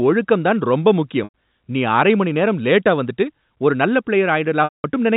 ஒழுக்கம் தான் ரொம்ப முக்கியம். நீ அரை மணி நேரம் லேட்டா வந்துட்டு ஒரு நல்ல பிளேயர் ஆயிடலாம்னு மட்டும்